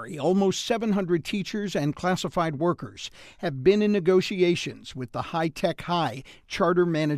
almost 700 teachers and classified workers have been in negotiations with the High Tech High Charter Management